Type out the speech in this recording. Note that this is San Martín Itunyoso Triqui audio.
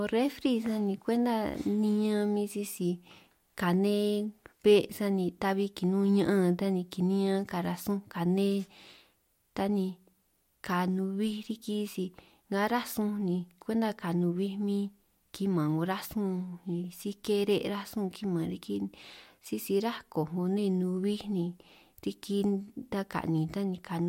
refri sani kwenta niñan min sisi kane be' sani tabi kinun ñaan ta ni kiniñan kara sun kane, ta ni ka nubij riki si nnga ránj sun ni kwenta ka nubij min kiman 'ngo rasun si kire' rasun kiman riki, sisi ráj kooj 'ngo nne nubij ni riki ta ka'nin ta ni ka